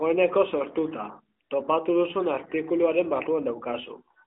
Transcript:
Dagoeneko sortuta topatu duzun artikuluaren barruan daukazu.